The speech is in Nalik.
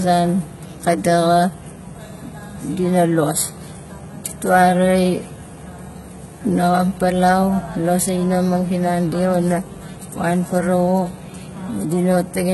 zan ka daxa dina los ditwarai naxam palau, lozang aman finalik dina wan farawauk ma dina tangin